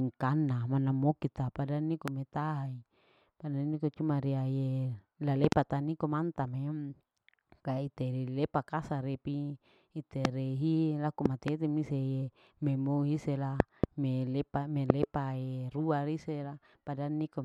mengkana mana moke ta pada nikome tahae tada niko cuma riae lalepata niko manta me kaite lepa kasare pi itere hi laku mate ite mise ye memo hisela melepa-melepa rua hisela pada nikome